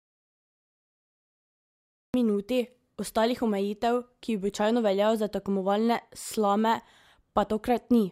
minuti, ostalih omejitev, ki običajno veljajo za tekmovalne slame, pa tokrat ni!